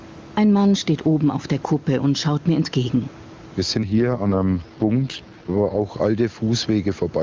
Ein Mann steht oben auf der Kuppe und schaut mir entgegen. Wir sind hier an einem Punkt, wo auch alte Fußwege